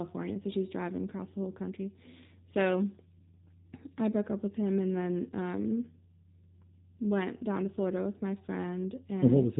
California. So she was driving across the whole country. So I broke up with him and then um, went down to Florida with my friend. And, and what was